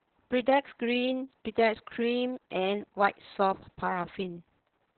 Baritex Cream Baritex Cream and White Soft Paraffin